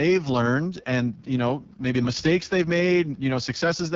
they've learned and you know maybe mistakes they've made you know successes they've